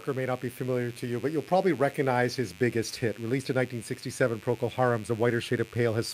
may not be familiar to you, but you'll probably recognize his biggest hit. Released in 1967, Procol Harum's A Whiter Shade of Pale has